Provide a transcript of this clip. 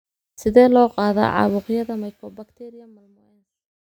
Sidee loo qaadaa caabuqyada mycobacterium malmoense?